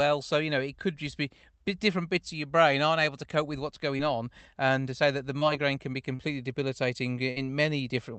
well. So you know it could just be different bits of your brain aren't able to cope with what's going on, and to say that the migraine can be completely debilitating in many different